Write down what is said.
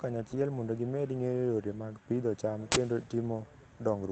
kanyachiel mondo gimed ng'eyo yore mag pidho cham kendo timo dongruok.